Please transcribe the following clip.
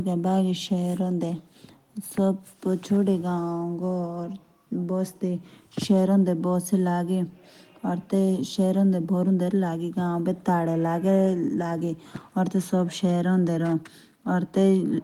गी बागे शहरो